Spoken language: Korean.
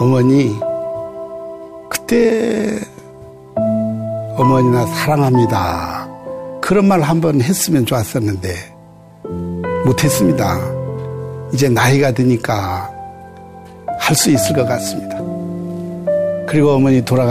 어머니, 그때 어머니나 사랑합니다. 그런 말 한 번 했으면 좋았었는데 못했습니다. 이제 나이가 드니까 할 수 있을 것 같습니다. 그리고 어머니